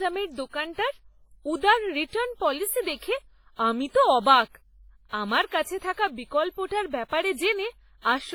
দোকানটার উদার return policy দেখে আমি তো অবাক; আমার কাছে থাকা বিকল্পটার ব্যাপারে জেনে আশ্বস্ত